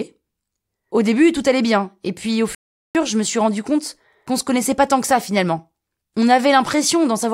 Au début, tout allait bien. Et puis, au fur mesure, je me suis rendu compte qu'on se connaissait pas tant que ça finalement. On avait l'impression d'en savoir